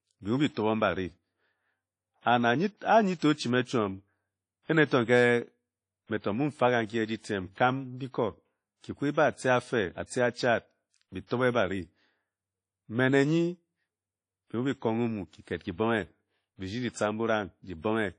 be-mu be tobong ba ri, me ne nyi be mu fobaóng ba'vi a nyi to ochi me choum ene ke me to mu fa kau ki di dydiena kam biko ku ki be a chi afee achi atchat be tobe baei, me ne nyi be mu ko ong omu ki kef kibuge bi gi ai chang barang ki ked ki bncenge